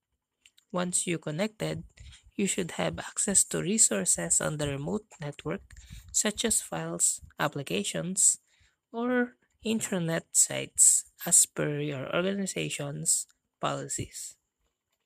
Once you connected, you should have access to resources on the remote network, such as files, applications, or intranet sites as per your organization's policies.